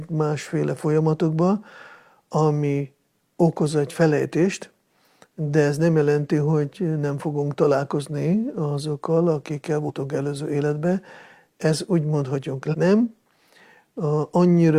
másféle folyamatokba, ami okoz egy felejtést, de ez nem jelenti, hogy nem fogunk találkozni azokkal, akikkel voltunk előző életben, ez úgy mondhatjuk, nem, annyira